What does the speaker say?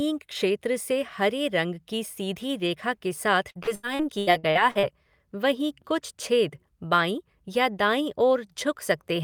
teeing क्षेत्र से हरे रंग की सीधी रेखा के साथ डिज़ाइन किया गया है, वहीं कुछ छेद बाईं या दाईं ओर झुक सकते